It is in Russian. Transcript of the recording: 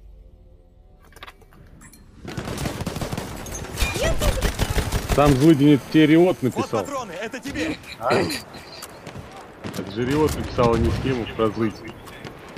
Там злыденец Териот написал. Вот патроны, это тебе! А? Жириот написал не схему про злыдь.